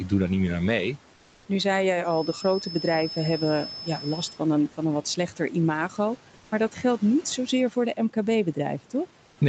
doe daar niet meer aan mee. Nu zei jij al, de grote bedrijven hebben ja, last van een, van een wat slechter imago. Maar dat geldt niet zozeer voor de MKB-bedrijven, toch? Nee,